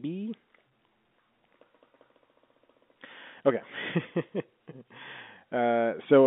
baby. Okay. uh, so